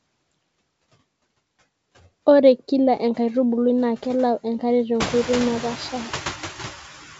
ore kila enkaitubului naa kelau enkare te nkoitoi napaashari